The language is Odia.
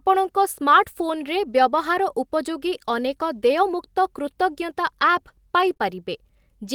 ଆପଣଙ୍କ ସ୍ମାର୍ଟଫୋନରେ ବ୍ୟବହାର ଉପଯୋଗୀ ଅନେକ ଦେୟମୁକ୍ତ କୃତଜ୍ଞତା ଆପ୍ ପାଇପାରିବେ,